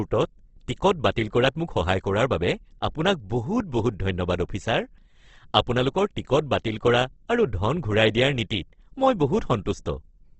মুহূৰ্তত টিকট বাতিল কৰাত মোক সহায় কৰাৰ বাবে আপোনাক বহুত বহুত ধন্যবাদ অফিচাৰ, আপোনালোকৰ টিকট বাতিল কৰা আৰু ধন ঘূৰাই দিয়াৰ নীতিত মই বহুত সন্তুষ্ট।